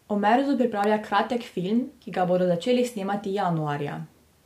Omerzu pripravlja kratek film, ki ga bodo začeli snemati januarja.